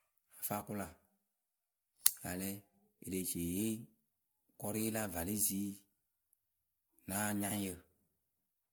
kɨ ǝ fɨ a kʊla ka lɛ e leh ci e yee kʊrɩye la valise na anyaŋyǝ,